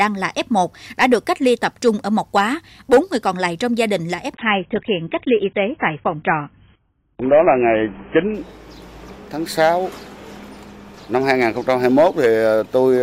đang là F1, đã được cách ly tập trung ở một Quá. Bốn người còn lại trong gia đình là F2 thực hiện cách ly y tế tại phòng trọ. Hôm đó là ngày 9 tháng 6 năm 2021 thì ờ, tôi